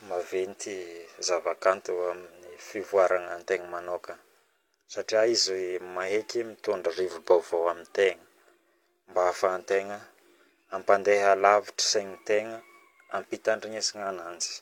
maventy ny zavakanto aminy fivoaragna antaigna manoka satria izy maheky mitondra rivobaovao amitegna mba afahantegna mampadeha lavitra saignitegna ampitandrignesagna ananjy